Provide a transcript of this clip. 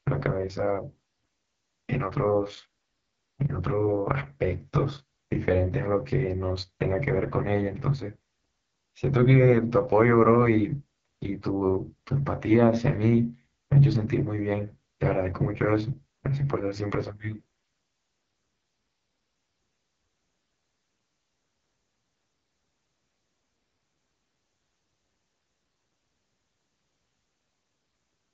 la cabeza en otros, en otros aspectos diferentes a lo que nos tenga que ver con ella, entonces siento que tu apoyo, bro, y, y tu, tu empatía hacia mí me ha hecho sentir muy bien, te agradezco mucho eso, gracias por ser siempre ese amigo,